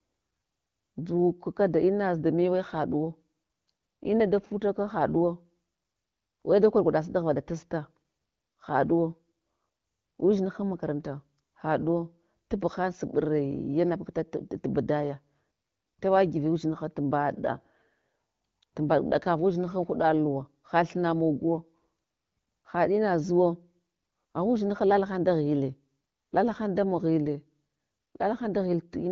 ndzuk kada inaz damewe haɗuwa mada futaka haɗuwa, we da kor gwaɗa suɗaghuva datasta haɗuwo udzinhan makaranta haɗuwa tuɗughhan suɗuriya na paputat badaya tuwegive udzinha tumɓaɗa, lumbaɗakav udzinha an huɗa luwa, ha thuna moguwo, haina zuwa, agha udzinha lalahan da ghile, lalahan da mog ghile, lalahan da ghile tina